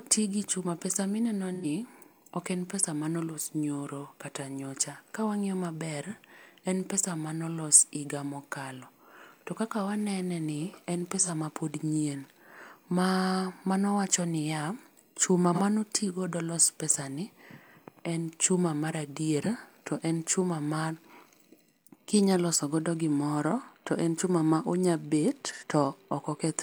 koti gi chuma, pesa ninenoni, ok en pesa mane oloso nyoro kata nyocha. Kawang'iyo maber, en pesa mane olos higa mokalo. To kaka waneneni en pesa ma pod nyien. Ma mano wacho niya, chuma mane oti godo loso pesani en chuma mar adier, to en chuma ma kinyalo loso godo gimoro, to en chuma manyalo bet, to ok okethore